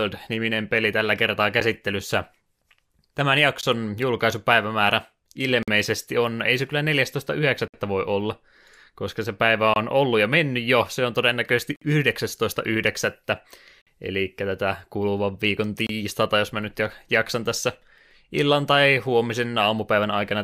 World-niminen peli tällä kertaa käsittelyssä. Tämän jakson julkaisupäivämäärä ilmeisesti on, ei se kyllä 14.9. voi olla, koska se päivä on ollut ja mennyt jo, se on todennäköisesti 19.9. Eli tätä kuluvan viikon tiistaita, jos mä nyt jaksan tässä illan tai huomisen aamupäivän aikana